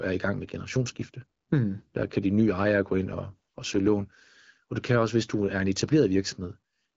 er i gang med generationsskifte. Mm. Der kan de nye ejere gå ind og, og søge lån. Og du kan også, hvis du er en etableret virksomhed,